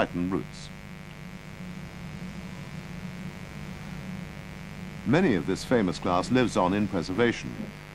Brighton routes. Many of this famous class lives on in preservation,